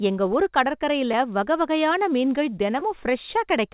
எங்க ஊரு கடற்கரையில வகை வகையான மீன்கள் தினமும் பிரஷ்ஷா கிடைக்கும்.